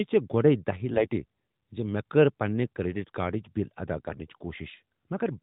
ژے گۄڈٕے دہہِ لٕٹہِ زِ مےٚ کٔر پننہِ کریڈٹ کارڈٕچ بِل ادا کرنٕچ کوشِش مگر